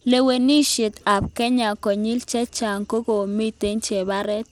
Lewe ishek ap kenya konyil chechang kokomiten cheparet